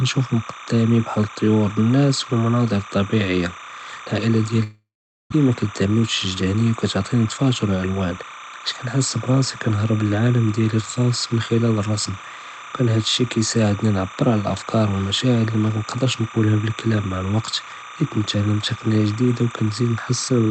כּנשוּפהוּם קְדָאמִי בּחאל טְיוּר וּנָאס וּלמנָאצֶּ'ר טַבִּיעִיָה. אלעאאִלָה דִיאַלי דִימָא כָּאתְדְעַמנִי וּתְשַׁגְ'ענִי וּכָּאתְעְטִינִי תְּפַאג'ֻר אלעַלְוָאן חִית כּנחס בּראסִי כּנְהְרבּ לִעָאלֶם דִיאַלִי אלח'ָאס מִן חְלָאל אלרסְם, וּכָּאן האד שִׁי כּיַסַעדנִי נְעַבּר עלא אַלפְקָאר וּמשָׁאעֶר לִי מָאנְקְדֶרְש נְגוּלהוּם בּלכְּלָאם. מע אלוּקּת בְּדִית נִתְעַלֶם טַקְנִיקָּה גְ'דִידָה וּכנְזִיד נְחַסֶּן